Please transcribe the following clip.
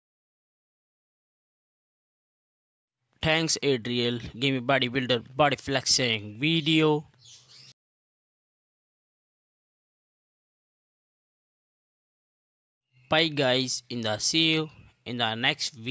Thanks Adriel, give me bodybuilder body flexing video. Bye guys, in the see you in the next